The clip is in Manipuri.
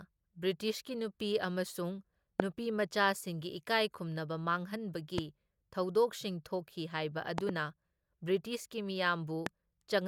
ꯕ꯭ꯔꯤꯇꯤꯁꯀꯤ ꯅꯨꯄꯤ ꯑꯃꯁꯨꯡ ꯅꯨꯄꯤꯃꯆꯥꯁꯤꯡꯒꯤ ꯏꯀꯥꯏꯈꯨꯝꯅꯕ ꯃꯥꯡꯍꯟꯕꯒꯤ ꯊꯧꯗꯣꯛꯁꯤꯡ ꯊꯣꯛꯈꯤ ꯍꯥꯢꯕ ꯑꯗꯨꯅ ꯕ꯭ꯔꯤꯇꯤꯁꯀꯤ ꯃꯤꯌꯥꯝꯕꯨ